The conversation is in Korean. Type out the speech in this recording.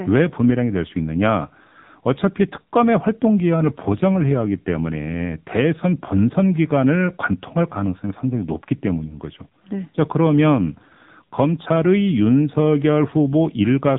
왜 부메랑이 될 수 있느냐? 어차피 특검의 활동 기한을 보장을 해야 하기 때문에 대선 본선 기간을 관통할 가능성이 상당히 높기 때문인 거죠. 네. 자 그러면 검찰의 윤석열 후보 일가